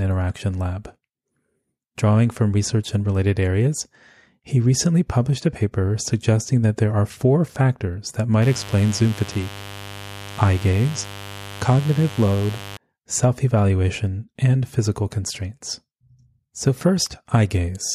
Interaction Lab. Drawing from research in related areas, he recently published a paper suggesting that there are four factors that might explain Zoom fatigue eye gaze, cognitive load, self evaluation, and physical constraints. So, first, eye gaze.